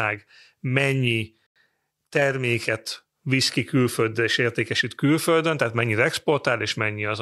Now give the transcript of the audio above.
mennyi terméket visz ki külföldre és értékesít külföldön, tehát mennyit exportál, és mennyi az,